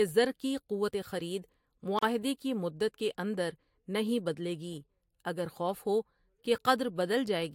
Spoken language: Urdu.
زر کی قوت خرید معاہدے کی مدت کے اندر نہیں بدلے گی اگر خوف ہو کہ قدر بدل جائے